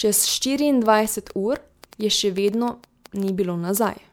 Čez štiriindvajset ur je še vedno ni bilo nazaj.